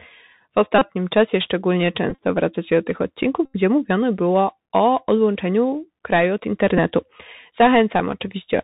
W ostatnim czasie szczególnie często wracacie do tych odcinków, gdzie mówiono było o odłączeniu kraju od internetu. Zachęcam oczywiście